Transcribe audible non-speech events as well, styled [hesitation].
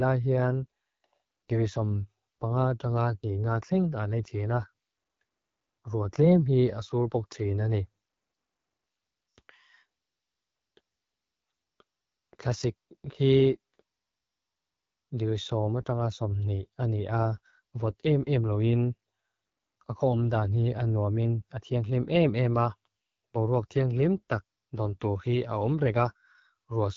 laa hian, [hesitation] diri som panga dranga nì ngaa tling daanay tìn a. [hesitation] Rùa tlìm hì, a sùr bòk tìn a nì. [hesitation] [hesitation] Klasik hì, [hesitation] diri som dranga som nì a nì a vòt eem eem loin. A kho om daan hì a nua min a tìang lìm eem eem a. [hesitation] Bò ròk tìang lìm ttak non tù hì a om regga. Rùa